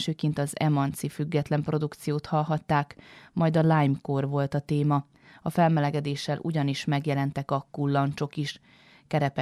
elsőként az Emanci független produkciót hallhatták, majd a Limekor volt a téma. A felmelegedéssel ugyanis megjelentek a kullancsok is, Kerepes